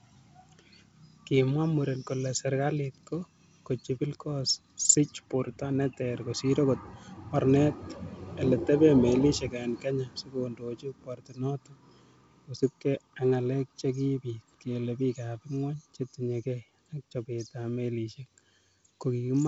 Kimwa muren kole"Serkalit ko kochibil kosich borto neter kosir okot Mornetab eleteben melisiek en Kenya sikondoji portinoton kosiibge ak ngalek che kiibit kele bik ab ingwony chetinye gey ak chobetab melisiek kokimoche